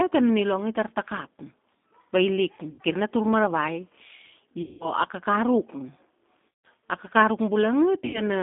a tena nilong itar takap, vailik. Kir na tur maravai. a kakaruk.A kakaruk bula ia tikana